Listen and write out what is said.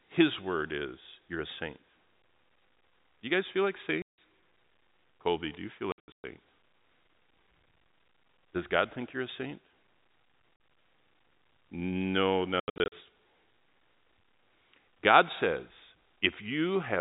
His word is, you're a saint. You guys feel like saints? Colby, do you feel like a saint? Does God think you're a saint? No, none of this. God says, if you have